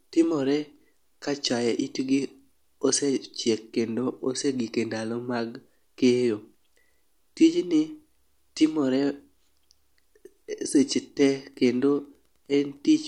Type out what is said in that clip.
timore ka chae itgi osechiek kendo osegik e ndalo mag keyo. Tijni timore seche te kendo en tich